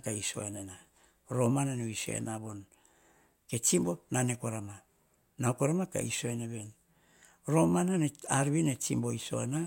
kah tsoenena. Roma no iso enena voni nane korama kah isoene vine romana ne tsibo iso na.